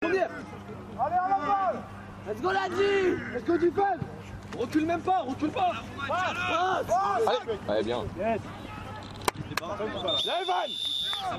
Allez, on la Let's go, est ce que tu peux Recule même pas, recule pas Allez, allez bien Yes Yes,